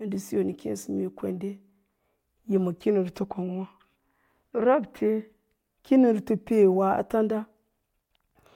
ndə siyo nə kée sə me kwende yi ma kinirto kwang'wá. Rabte kinirto peewa a tanda